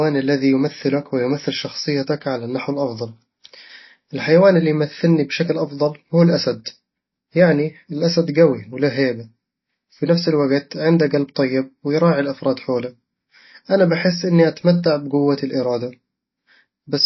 الذي يمثلك ويمثل شخصيتك على النحو الأفضل؟ الحيوان اللي يمثّلني بشكل أفضل هو الأسد يعني، الأسد قوي وله هيبة، وفي نفس الوقت عنده قلب طيب ويراعي الأفراد حوله أنا بحس إني أتمتع بقوة الإرادة، بس